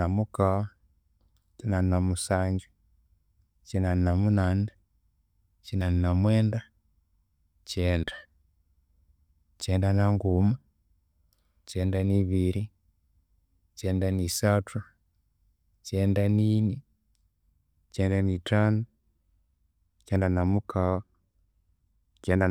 namukagha, kyinani namusanju, kyinani namunani, kyinani namwenda, kyenda, kyenda nanguma, kyenda nibiri, kyenda nisathu, kyenda nisathu, kyenda nini, kyenda nithanu, kyenda namukagha,